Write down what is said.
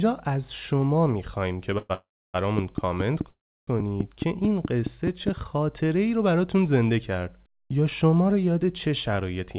از شما میخواییم که برامون کامنت کنید که این قصه چه خاطره ای رو براتون زنده کرد یا شما رو یاد چه شرایطی